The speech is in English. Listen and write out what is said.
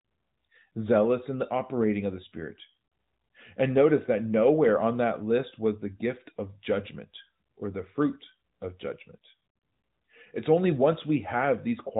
Zealous in the operating of the Spirit. And notice that nowhere on that list was the gift of judgment or the fruit of judgment. It's only once we have these